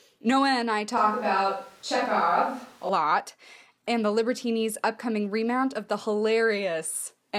Noah and I talk about Chekhov a lot and the Libertinis' upcoming remount of the hilarious